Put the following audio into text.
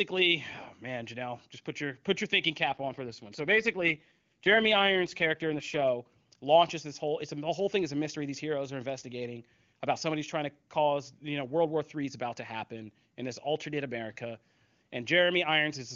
basically, oh man, Janelle, just put your put your thinking cap on for this one. So basically, Jeremy Irons' character in the show launches this whole it's a, the whole thing is a mystery. These heroes are investigating about somebody's trying to cause you know World War III is about to happen in this alternate America, and Jeremy Irons is the